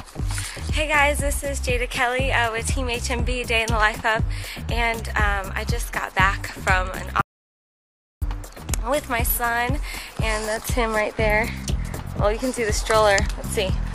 Hey guys, this is Jada Kelly uh, with Team HMB, Day in the Life Up, and um, I just got back from an with my son, and that's him right there. Well, you can see the stroller. Let's see.